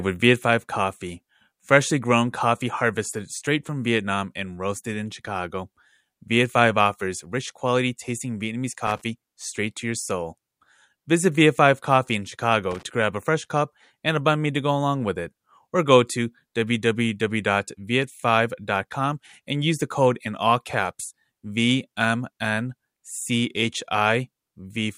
with Viet 5 coffee. Freshly grown coffee harvested straight from Vietnam and roasted in Chicago. Viet 5 offers rich quality tasting Vietnamese coffee straight to your soul. Visit Viet 5 Coffee in Chicago to grab a fresh cup and a banh mi to go along with it. Or go to www.viet5.com and use the code in all caps VMNCHIV5